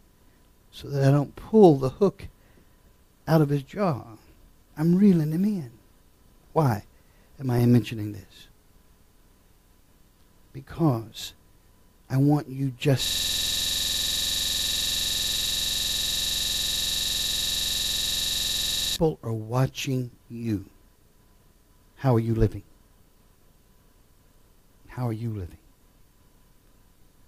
so that I don't pull the hook out of his jaw. I'm reeling him in. Why am I mentioning this? Because I want you just People are watching you. How are you living? How are you living?